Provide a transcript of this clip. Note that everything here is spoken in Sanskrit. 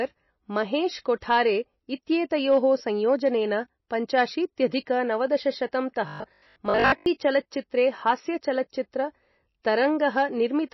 महेश कोठारे इत्येतयोः संयोजनेन पञ्चाशीत्यधिक नवदशशतं तः मराठी चलच्चित्रे हास्य चलच्चित्र तरङ्गः निर्मितः